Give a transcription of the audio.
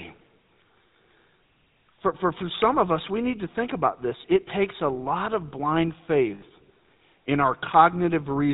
for, for, for some of us, we need to think about this. It takes a lot of blind faith in our cognitive